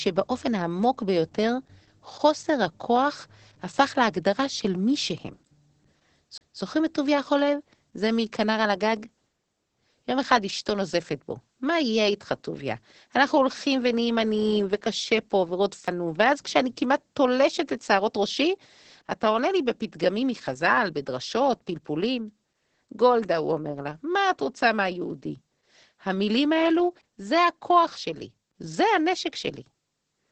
שבאופן העמוק ביותר, חוסר הכוח הפך להגדרה של מי שהם. זוכרים את טוביה החולב? זה מכנר על הגג? יום אחד אשתו נוזפת בו. מה יהיה איתך, טוביה? אנחנו הולכים ונהיים עניים, וקשה פה, ורודפים אותנו, ואז כשאני כמעט תולשת את שערות ראשי, אתה עונה לי בפתגמים מחז"ל, בדרשות, פלפולים. גולדה, הוא אומר לה, מה את רוצה מהיהודי? המילים האלו, זה הכוח שלי. זה הנשק שלי.